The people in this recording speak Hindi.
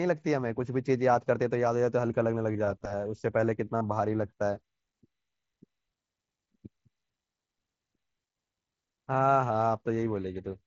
नहीं लगती हमें कुछ भी चीज याद करते हैं तो याद हो जाए तो हल्का लगने लग जाता है उससे पहले कितना भारी लगता है हाँ हाँ आप तो यही बोलेगी तू